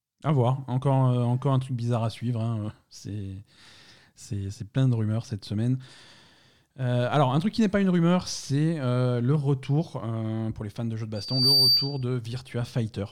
À voir. Encore, encore un truc bizarre à suivre. Hein, c'est, c'est, plein de rumeurs cette semaine. alors, un truc qui n'est pas une rumeur, c'est le retour, pour les fans de jeux de baston, le retour de Virtua Fighter.